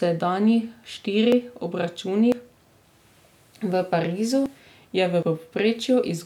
dosedanjih štirih obračunih v Parizu je v povprečju